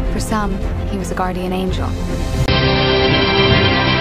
For some, he was a guardian angel.